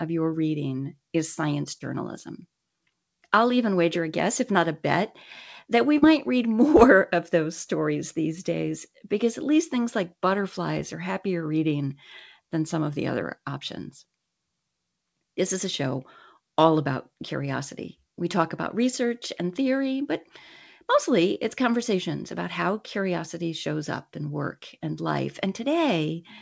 of your reading is science journalism. I'll even wager a guess, if not a bet, that we might read more of those stories these days because at least things like butterflies are happier reading than some of the other options. This is a show all about curiosity. We talk about research and theory, but mostly it's conversations about how curiosity shows up in work and life. And today,